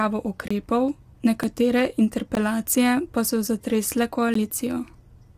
ukrepov, nekatere interpelacije pa so zatresle koalicijo.